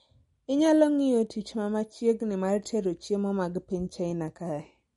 inyalo ng’iyo tich ma machiegni mar tero chiemo mag piny China kae